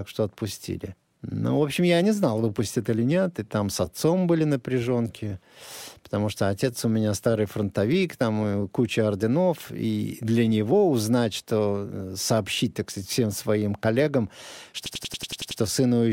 что отпустили. Ну, в общем, я не знал, выпустят или нет, и там с отцом были напряженки, потому что отец у меня старый фронтовик, там э, куча орденов, и для него узнать, что э, сообщить, так сказать, всем своим коллегам, что сын